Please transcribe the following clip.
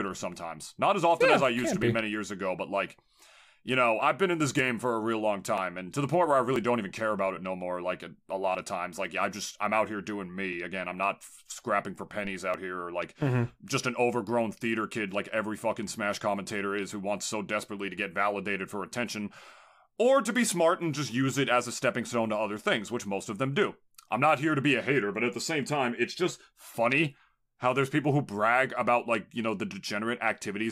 bitter sometimes. Not as often yeah, as I used to be many years ago, but like you know, I've been in this game for a real long time, and to the point where I really don't even care about it no more. Like a, a lot of times, like I just I'm out here doing me again. I'm not f- scrapping for pennies out here, or like mm-hmm. just an overgrown theater kid, like every fucking Smash commentator is, who wants so desperately to get validated for attention, or to be smart and just use it as a stepping stone to other things, which most of them do. I'm not here to be a hater, but at the same time, it's just funny how there's people who brag about like you know the degenerate activities